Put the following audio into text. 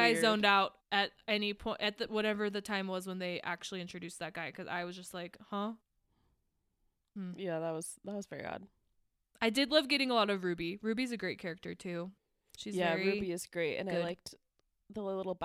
weird. I zoned out at any point at the, whatever the time was when they actually introduced that guy because I was just like, huh. Hmm. Yeah, that was that was very odd. I did love getting a lot of Ruby. Ruby's a great character too. She's yeah, Ruby is great, and good. I liked the little